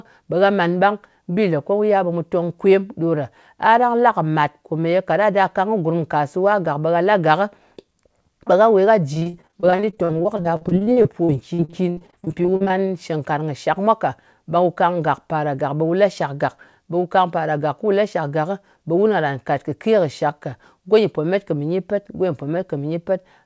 ɓe gha man ɓang. Bi lē ko mu yal ɓe mu tong kwem ɗo ɗa. A ɗang la kɨ màt kòmèye ka ɗa ɗā kang kɨ gurm nkasuwa gàk, ɓe gha la gak, ɓe gha we gha ji ɓa ni tòng kɨ wok ɗa, po le pō nkin-kin. Mpì wu man shɨngkarng kɨ shak mwa ka. Ɓe wu kang gàk, par ɗa gàk, ɓe wù lashak gàk, ɓu kang para gàk ku la shak gàkɨ, ɓe wun karan kat kɨ ke kɨ shakɨ ka. Go nyɨ po met kɨ mɨ nyi pet, go nyɨ pò pet kɨ mɨ nyi pet.